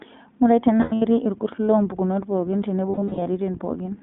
Ng'urai tenaa ketii ilkurt loo mpukunot pookin tenebo moyiaritin pookin.